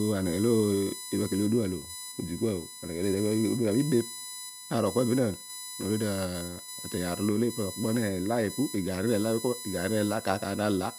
so ebhakele odualo aneghe lo ezira kobeebhogh aribebh. Ana arol kua benaan ana oruechio ateiy aar lole. igarri nela epu.